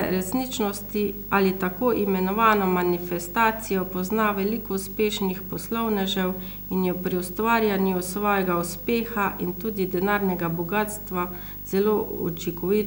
resničnosti ali tako imenovano manifestacijo pozna veliko uspešnih poslovnežev in jo pri ustvarjanju svojega uspeha in tudi denarnega bogastva zelo učinkovito